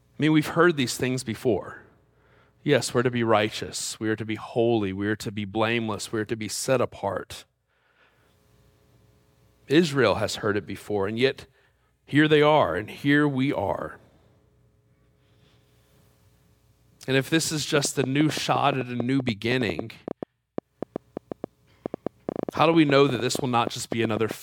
I mean, we've heard these things before. Yes, we're to be righteous, we are to be holy, we are to be blameless, we are to be set apart. Israel has heard it before, and yet here they are, and here we are. And if this is just a new shot at a new beginning, how do we know that this will not just be another